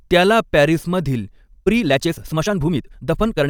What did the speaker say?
त्याला पॅरिसमधील Pere Lachaise स्मशानभूमीत दफन करण्यात